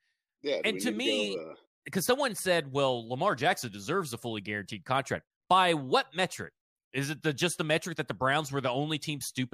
Yeah, and to me, because uh... someone said, well, Lamar Jackson deserves a fully guaranteed contract. By what metric? Is it the just the metric that the Browns were the only team stupid